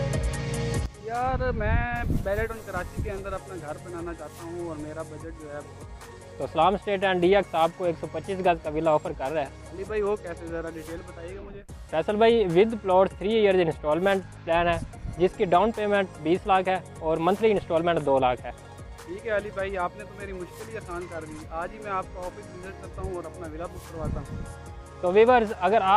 यार मैं बैलेटन कराची के अंदर अपना घर बनाना चाहता हूँ और मेरा बजट जो है तो इस्लाम स्टेट एंड डी एक्स आपको 125 गज का विला ऑफर कर रहा है अली भाई वो कैसे ज़रा डिटेल बताइएगा मुझे फैसल भाई with plot three year installment plan है जिसकी डाउन पेमेंट 20 लाख है और मंथली इंस्टॉलमेंट दो लाख है ठीक है अली भाई आपने तो मेरी मुश्किल ही आसान कर दी आज ही मैं आपका ऑफिस विजिट करता हूँ और अपना विला बुक करवाता हूँ तो वीवर्स अगर आप